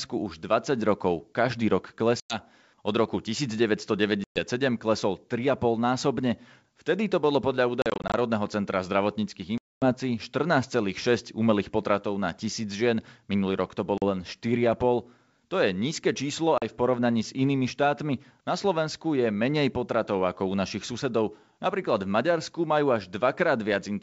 už 20 rokov každý rok klesá. Od roku 1997 klesol 3,5 násobne, Vtedy to bolo podľa údajov Národného centra zdravotníckých informácií 14,6 umelých potratov na tisíc žien, minulý rok to bolo len 4,5. To je nízke číslo aj v porovnaní s inými štátmi. Na Slovensku je menej potratov ako u našich susedov. Napríklad v Maďarsku majú až dvakrát viac